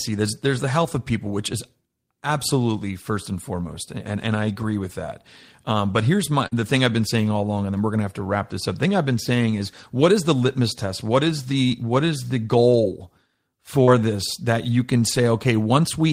see there's there's the health of people, which is absolutely first and foremost, and and I agree with that. Um, but here's my the thing I've been saying all along, and then we're gonna have to wrap this up. The thing I've been saying is, what is the litmus test? What is the what is the goal? for this that you can say okay once we